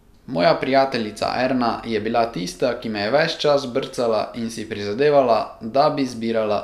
Moja prijateljica Erna je bila tista, ki me je ves čas brcala in si prizadevala, da bi zbirala